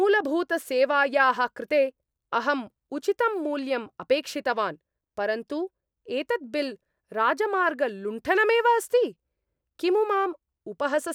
मूलभूतसेवायाः कृते अहम् उचितं मूल्यम् अपेक्षितवान्, परन्तु एतत् बिल् राजमार्गलुण्ठनमेव अस्ति! किमु माम् उपहससि